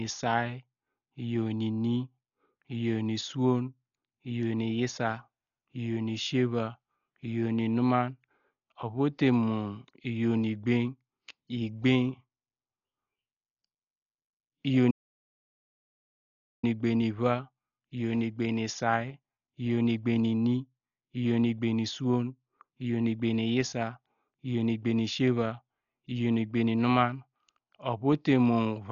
say iyow nu ini iyow nu suwon iyow nu yisa iwow nusiyeva iyow nu inuman ovu ote mu iyow nu egbany egbany iyow nu egbany nu iva iyow nu egbany nu say iyow nu egbany ini iyow nu egbany suwon iyow nu egbany yisa iyow nu egbany siyeva iyow nu egbany inman ovui ote mu